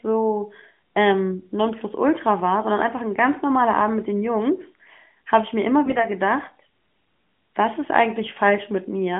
so ähm, nonplusultra war, sondern einfach ein ganz normaler Abend mit den Jungs, habe ich mir immer wieder gedacht, was ist eigentlich falsch mit mir,